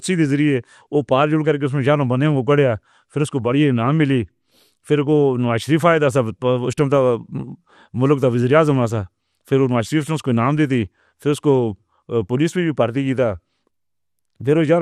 کافی پھر اوہ نام دے دی۔ پھر اوہنوں پولیس وی پارٹی جیندی۔ پھر اوہ